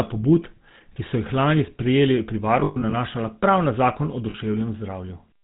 pobud, ki so jih lani prejeli pri varuhu, nanašala prav na zakon o duševnem zdravju.